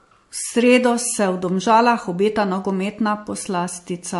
V sredo se v Domžalah obeta nogometna poslastica.